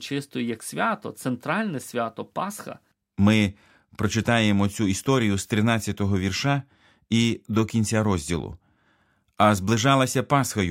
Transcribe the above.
урочистої, як свято, центральне свято Пасха. Ми прочитаємо цю історію з 13-го вірша і до кінця розділу. А зближалася Пасха